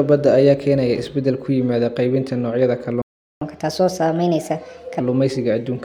badda ayaa keenaya isbeddel ku yimaada qaybinta noocyada kalluunka, taas oo saameynaysa kalluumeysiga adduunka.